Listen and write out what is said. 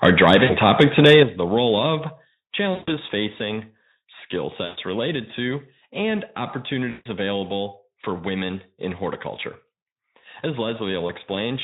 Our driving topic today is the role of, challenges facing, skill sets related to, and opportunities available for women in horticulture. As Leslie will explain,